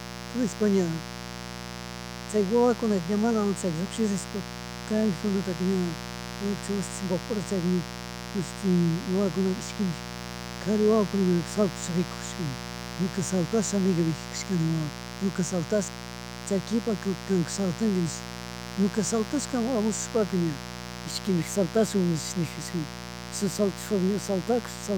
ña chaypuk wawakuna ña mana chaytik llushirishpa kajekunata ña maypi churashpa chimbapura chaykunapi churashpa mashti wawakuna ishkindin kari wawa purin saltash rikujashka nin ñuka saltasha neg, negkashka ñuka saltasha chay kipa kutin kan saltangui nish ñuka saltakaman abansahskapa ña ishkindik saltashun nish nijashkuna chashna saltaspa ña saltakush,